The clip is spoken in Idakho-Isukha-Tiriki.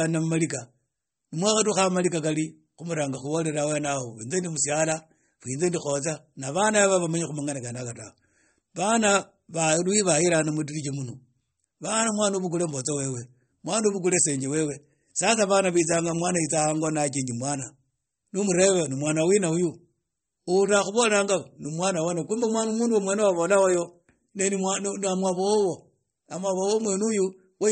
mumalikha mwakhadukha ha malikha khali mulanga khubolela hene aho inze ni musiala hoo inze ni kootsa na bana haba bamanyi khu managana khene yakha tawe bana rwa babaira mudiriji muno bana obukhule mbozo webe mwana obukhule senje webe sasa bitsa hango mwna yitsa hango ni aginji mwna ni omurhrba mwana uyo ni wa wina uyu uhula akhubolanga ni mwana wa na kumbe mundu mwene wa akhubola huyu ni ni amwabo wobo amwabo wobo wene uyu